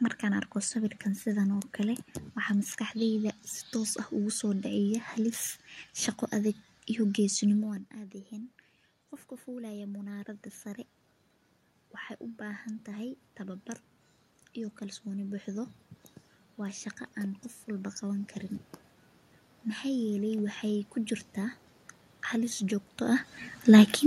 Markaan arko sawiirkaan waxaa maskaxdada kusoo dacaaya shaqo adag iyo geesinimo aan caadi eheen waxeeyubahan tahay tababar iyo